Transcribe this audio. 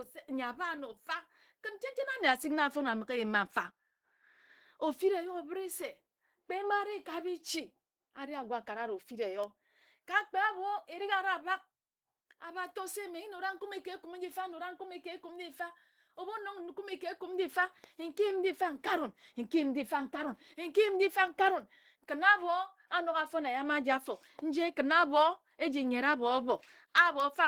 se nyi a bha ano nfa kən chenchen ane asik na a fone aməghe eyim mma a ri ka bichi a ri ago a kara wut ofira eyo ka kpe abho erik a ri a bhak a bha to be mme n nora n kume ka ekume nji mfa n nora n kume ka ekume nji fa. Ebhu n nok kume ka ekume nji mfa n ki yim nji mfa n kare wun. N ki yim nji mfa n kare wun, N ki yim nji mfa n kare wun. Kən abho a nok a fon eyam aji afo nji e kən abho e ji nyere abho abho. Abho